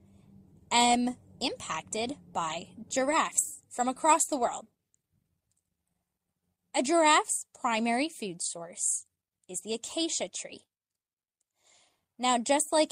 am impacted by giraffes from across the world. A giraffe's primary food source is the acacia tree. Now, just like